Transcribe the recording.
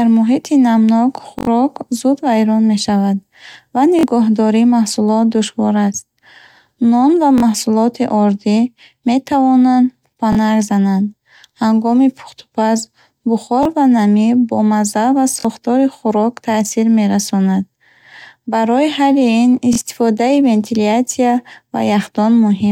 муҳити намнок хӯрок зуд вайрон мешавад ва нигоҳдории маҳсулот душвор аст. Нон ва маҳсулоти ордӣ метавонанд пӯпанак зананд. Ҳангоми пухтупаз, бухор ва намӣ бо мазза ва сохтори хӯрок таъсир мерасонанд. Барои ҳалли ин, истифодаи вентилятсия ва яхдон муҳим